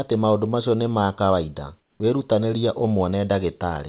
atĩ maũndũ macio nĩ ma kawaida; wĩrutanĩrie umwone ndagĩtarĩ.